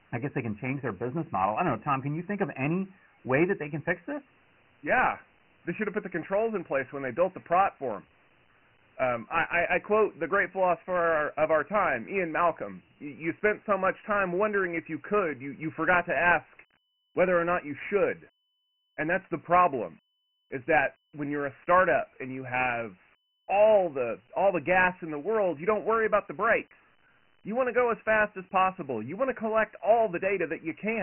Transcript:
I guess they can change their business model. I don't know, Tom, can you think of any way that they can fix this? Yeah. They should have put the controls in place when they built the platform. Um, I, I, I, quote the great philosopher of our time, Ian Malcolm. You, you spent so much time wondering if you could, you, you forgot to ask whether or not you should. And that's the problem is that when you're a startup and you have all the all the gas in the world, you don't worry about the brakes. You want to go as fast as possible. You want to collect all the data that you can.